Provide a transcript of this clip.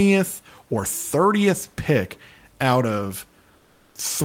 or 30th pick out of